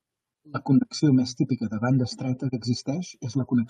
La connexió més típica de banda estreta que existeix és la